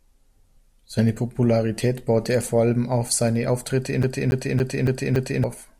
Seine Popularität baute er vor allem auf seine Auftritte im auf.